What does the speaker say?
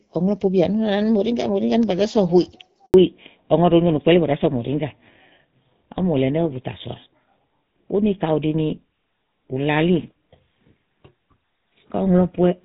ɔ̀ŋlɔ pòobìà bu ɖàa nɔ ni mòɖíŋgà, mòɖíŋgà úni bà zá sɔ̀ hùì, hùì ɔ̀ŋlɔ ɖòo nyo ìnùkpowɛ elí bù ɖàá sɔ mòɖíŋgà. ówò mòole ɛnɛ́ ówò bù tà sɔ̀àà úni kayi ù ɖi ni ù la elíì kayi ɔ̀ŋlɔ pòowɛ,